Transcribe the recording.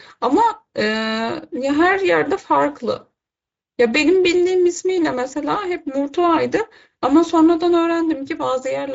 Ama e, ya her yerde farklı. Ya benim bildiğim ismiyle mesela hep Murtua'ydı ama sonradan öğrendim ki bazı yerlerde